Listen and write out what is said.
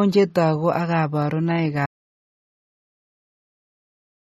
chetogu ak kaborunoik